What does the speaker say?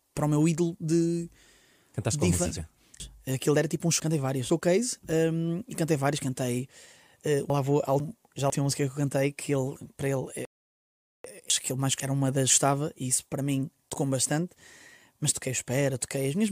para o meu ídolo de... Cantaste de qual música? Cantei várias, aquilo era tipo um showcase, um, ehm, e cantei várias, cantei... Eh, um, já lá vou a última música que eu cantei, que ele, para ele eh, era uma das que ele mais gostava, e isso para mim tocou bastante. Mas toquei Espera, toquei as minhas